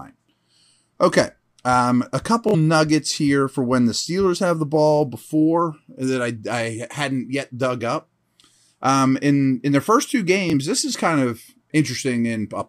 Fine. Okay. Um, a couple nuggets here for when the Steelers have the ball before that I, I hadn't yet dug up. Um, in in their first two games, this is kind of interesting and a